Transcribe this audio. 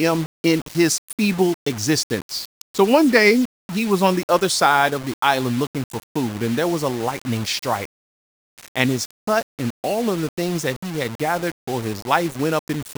him in his feeble existence. So one day, he was on the other side of the island looking for food, and there was a lightning strike and his hut and all of the things that he had gathered for his life went up in